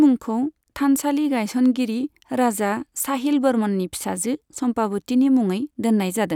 मुंखौ थानसालि गायसनगिरि राजा साहिल बर्मननि फिसाजो चम्पाबतीनि मुङै दोननाय जादों।